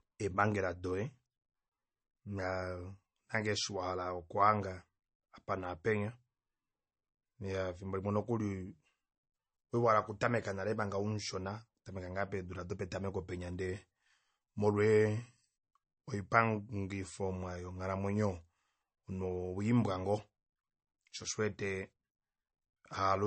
emangela doye naa ouna ngoo eshi wahala okuhanga apa naapenya iya efimbo limwe nokuli owahala okutameka nale manga umushona okutamaka ngoo pedula dopetameko ndee molwee oipangifomwa yonghalamwenyo omunhu ohoimbwa ngoo shoo osho uwete haalushe